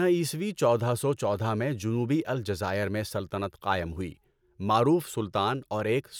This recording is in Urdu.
عیسوی چودہ سو چودہ میں جنوبی الجزائر میں سلطنت قائم ہوئی، معروف سلطان اور ایک